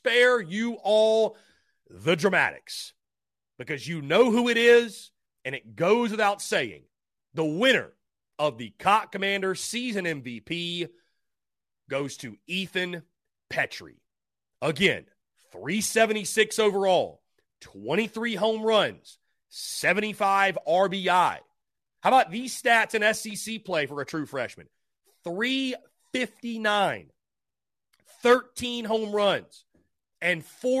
spare you all the dramatics because you know who it is, and it goes without saying. The winner of the Cock Commander season MVP goes to Ethan Petry. Again, 376 overall, 23 home runs, 75 RBI. How about these stats in SEC play for a true freshman? 359, 13 home runs, and